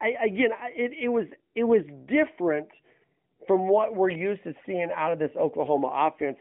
I, again, it, it was it was different from what we're used to seeing out of this Oklahoma offense,